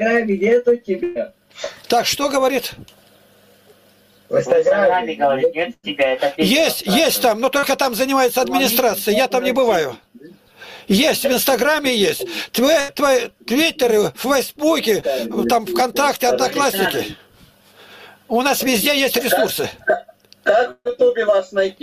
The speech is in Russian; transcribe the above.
Инстаграме нет у тебя? Так, что говорит? В Инстаграме, говорит, нет у тебя. Это есть, есть там, но только там занимается администрация, я там не бываю. Есть, в Инстаграме есть, твои тве, Твиттеры, Фейсбуки, там ВКонтакте, Одноклассники. У нас везде есть ресурсы. Как в Ютубе вас найти?